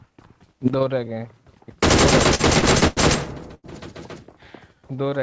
दो रह गए दो रह